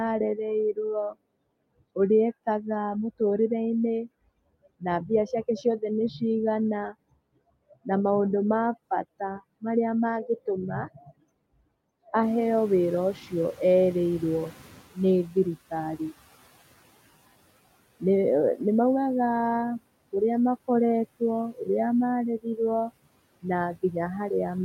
arereirwo, ũria ekaga mũtũrĩreinĩ na mbia ciake ciothe nĩ cigana na maũndũ ma bata marĩa mangĩtũma aheo wĩra ucio erĩirwo nĩ thirikari. Nĩ maugaga kũria makoretwo, ũrĩa marerirwo na nginya harĩa